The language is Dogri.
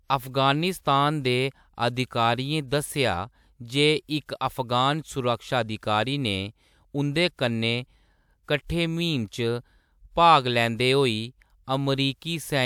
अफगानिस्तान दे अधिकारियें दस्सेआ जे इक अफगान सुरक्षा अधिकारी ने उंʼदे कन्नै कट्ठे म्हीम च भाग लैंदे होई अमरीकी